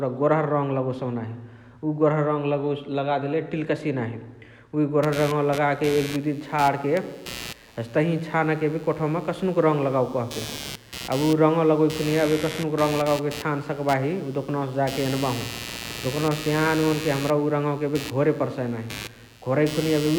गोरहर रङ लगोसहु नाही । उ गोरहर रङ लगो लगादेले टिल्कसी नाही । उहे गोरहर रङ्वा लगाके एक दुइ दिन छणके । हसे तही छान्के कोठउमा कस्नुक रङ लगावके कहाँके अ उअ रङ्वा लगोइ खुनिय कस्नुक रङ छान सक्बाही उ दोकनअवसे जाके एन्बाहु । दोकनअवसे यान वोनके हमरा रङवके घोरे पर्साअइ नाही । घोरइ खुनिया एबे